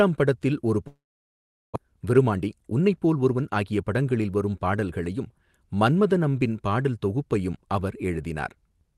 படத்தில் ஒரு விருமாண்டி, உன்னைப்போல் ஒருவன் ஆகிய படங்களில் வரும் பாடல்களையும், மன்மதன் அம்பின் பாடல் தொகுப்பையும் அவர் எழுதினார்.